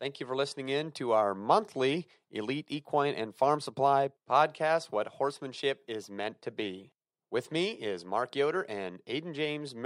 Thank you for listening in to our monthly Elite Equine and Farm Supply podcast, What Horsemanship is Meant to Be. With me is Mark Yoder and Aiden James